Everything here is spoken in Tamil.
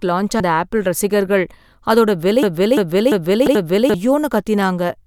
லான்ச் ஆப்பிள் ரசிகர்கள், அதோட விலையை ஐயோன்னு கத்தினாங்க.